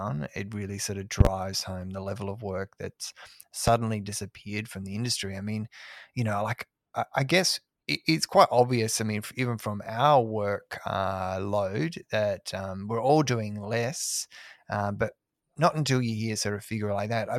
It really sort of drives home the level of work that's suddenly disappeared from the industry. I mean, you know, like I, I guess it's quite obvious. I mean, even from our work uh, load, that um, we're all doing less, uh, but not until you hear sort of figure like that. a